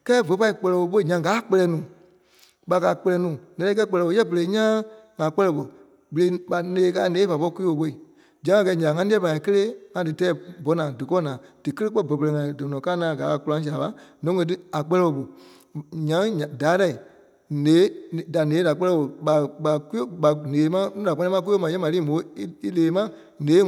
Kɛ́ɛ fé pai kpɛlɛɛ woo môi nyaŋ káa a kpɛlɛɛ nùu. Kpa káa a Kpɛlɛɛ nuu lɛ̂lɛɛ é kɛ́ Kpɛlɛɛ woo é kɛ́ pere nyaa ŋa kpɛlɛɛ woo mò. berei kpa nee káa- nee fa pɔri kwii-woo bôi. Sɛŋ ŋai kɛ̀ nya ŋai nî-pɛlɛɛi-ŋai kélee ŋá dí tɛ́ɛ ɓɔ̀ naa díkɛ naa. Dí kélee kpɔ́ pɛ-pɛlɛɛ ŋai dɔnɔ káa naa káa a kɔraŋ saaɓa nókôi tí a Kpɛlɛɛ woo bó. Nyaŋ ya- dárei nee- da nee da Kpɛlɛɛ woo kpa- kpa kwii-woo- kpa- nee máŋ núu da kpɛni mań kwii-woo mò ma ǹyee ma li í mò í- í nee ma nee